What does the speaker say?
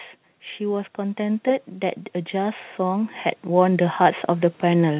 she was contented that A jazz song had won the hearts of the panel